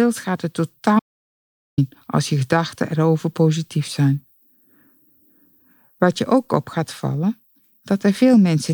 gaat er totaal als je gedachten erover positief zijn. Wat je ook op gaat vallen, dat er veel mensen